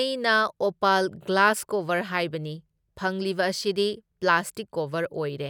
ꯑꯩꯅ opal glass cover ꯍꯥꯏꯕꯅꯤ, ꯐꯪꯂꯤꯕ ꯑꯁꯤꯗꯤ ꯄ꯭ꯂꯥꯁꯇꯤꯛ ꯀꯣꯕꯔ ꯑꯣꯏꯔꯦ꯫